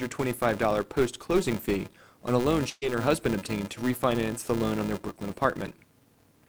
$225 post closing fee on a loan she and her husband obtained to refinance the loan on their Brooklyn apartment.